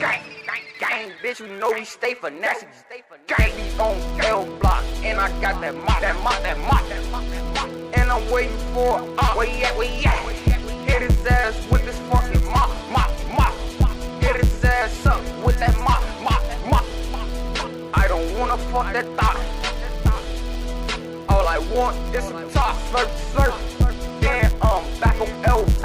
gang, gang, gang, bitch. We know we stay for next, gang. We on L block, and I got that mop, that mop, that mop, that mop, And I'm waiting for up. Uh, where he Where he Hit his ass with this fucking mop, mop, mop. Hit his ass up with that mop, mop, mop. I don't wanna fuck that thought want this top slurp, slurp. Then I'm um, back on L